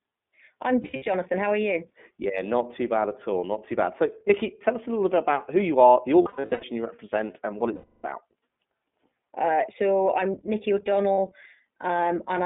I'm good, Jonathan. How are you? Yeah, not too bad at all. Not too bad. So, Nikki, tell us a little bit about who you are, the organisation you represent, and what it's about. Uh, so I'm Nikki O'Donnell, um, and